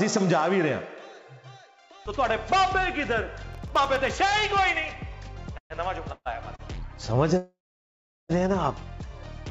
समझा भी रहे हैं तो थोड़े बाबे किधर बाबे थे शाही कोई नहीं नवा जुमला समझ रहे हैं ना आप